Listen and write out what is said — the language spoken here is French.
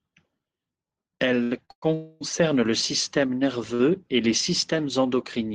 Elle concerne le système nerveux et les systèmes endocriniens.